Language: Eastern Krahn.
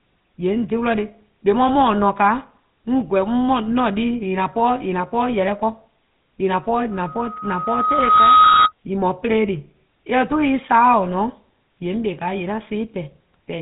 :yee' 'on :dhe-dih :neheh, :eh 'beh 'mor :on :ne-a 'o 'on :gweh 'an deh+ :en 'an po-a 'o table ken :en no-a plo-deh+, :mor eh 'dhu en-' san 'o :or :ne 'o, :yee' 'on 'kpa 'o 'an san-ih :peh :peh,